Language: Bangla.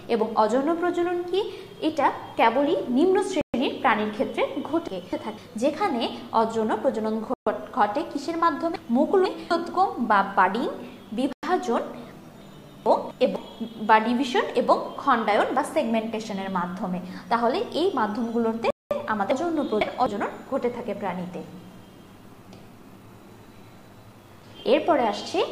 এবং অযৌন প্রজনন কি এটা কেবলই নিম্ন শ্রেণীর প্রাণীর ক্ষেত্রে ঘটে থাকে যেখানে অযৌন প্রজনন ঘটে কিসের মাধ্যমে মুকুলোদ্গম বা বাডিং বিভাজন এবং বা ডিভিশন এবং খণ্ডায়ন বা সেগমেন্টেশনের মাধ্যমে তাহলে এই মাধ্যমগুলোতে আমাদের অজন্য প্রজনন ঘটে থাকে প্রাণীতে এরপরে আসছে